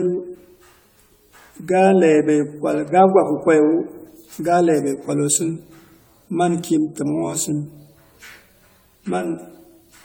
ga leibei kwal ga gwa kukweiyewu, ga leibei kwalosin man kɨim təmonghosin man